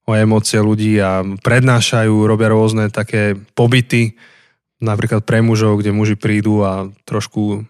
o emócie ľudí a prednášajú, robia rôzne také pobyty, napríklad pre mužov, kde muži prídu a trošku